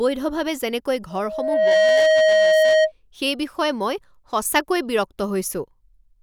অবৈধভাৱে যেনেকৈ ঘৰসমূহ বহলাই থকা হৈছে সেই বিষয়ে মই সঁচাকৈয়ে বিৰক্ত হৈছো।